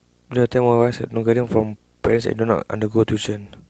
during our time most of us had no guidance from parents and did not undergo tuition